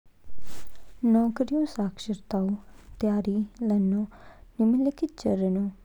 नौकरीऊ साक्षात्कारऊ तैयारी लानो निम्नलिखित चरणों